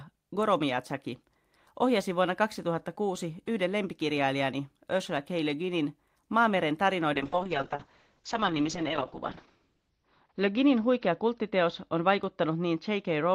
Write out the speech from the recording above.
Goro Miyazaki ohjasi vuonna 2006 yhden lempikirjailijani Ursula K. Le Guinin Maameren tarinoiden pohjalta samannimisen elokuvan. Le Guinin huikea kulttiteos on vaikuttanut niin J.K.